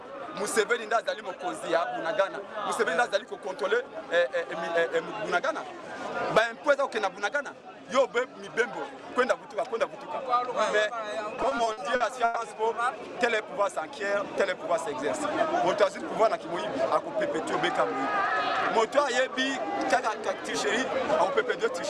museveni nde azali mokonzi ya bunagana museveni nde azali kokontrole eh, eh, eh, bunagana baimpo eza kokenda bunagana yo be mibembo kwenda kutuka kwenda kutuka mais comme on dit à science po tel pouvoir s'enquiert tel pouvoir s'exerce moto azili pouvoir na kimoyibi akopepeti obeka moyibi moto ayebi kaka tricherie akopepeti tricherie